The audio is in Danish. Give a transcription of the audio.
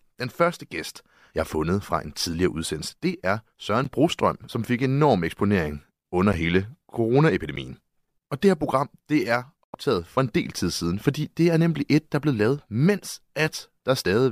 Den første gæst, jeg har fundet fra en tidligere udsendelse, det er Søren Brostrøm, som fik enorm eksponering under hele coronaepidemien. Og det her program, det er optaget for en del tid siden, fordi det er nemlig et, der blev lavet, mens at der stadigvæk